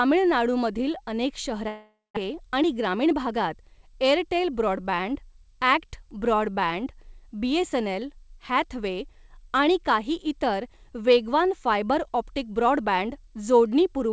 तामिळनाडूमधील अनेक शहरांमध्ये आणि ग्रामीण भागात, Airtel broadband, ACT broadband, BSNL, Hathway आणि काही इतर, वेगवान फायबर ऑप्टिक ब्रॉडबँड जोडणी पुरवत